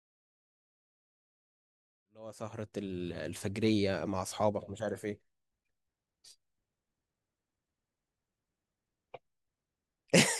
فكره الخروجات بالليل فكره السهر اللي هو سهره ال- الفجريه مع اصحابك مش عارف ايه